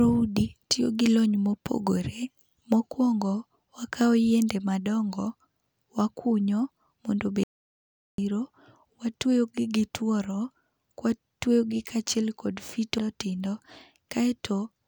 udi kawatiyo gi lony mopogore. Mokuongo, wakawo yiende madongo, wakunyo mondo obed siro. Watueyogi gi gituoro, watueyogi kaachiel kod fito tindo kaeto